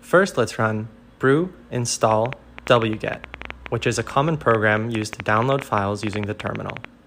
first let's run brew install wget which is a common program used to download files using the terminal.